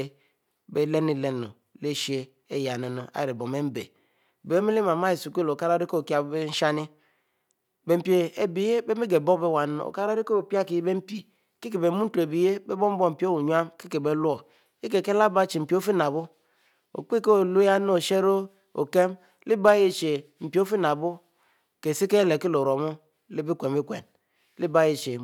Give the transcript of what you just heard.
belernnleh nu irie bon mbe, bie bieh mieh mama esukule okara oriki okiyahbo inshehing, bie mpi abieh bie miel gheh bobo oo wunu bie mutu abieh biebum mpi ennu kibie lure, ikieh kiehlur opie yah nunu ko shari okium, leh bie ihieh chie mpi ofieh napbo kese kilekieh lo-orumu bie yeh chie bie